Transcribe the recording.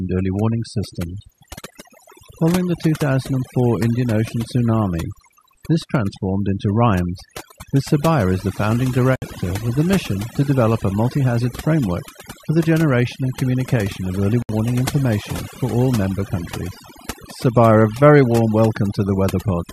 early warning systems. Following the 2004 Indian Ocean tsunami, this transformed into RIMES, with Subbiah as the founding director, with the mission to develop a multi hazard framework for the generation and communication of early warning information for all member countries. Subbiah, a very warm welcome to the Weather Pod.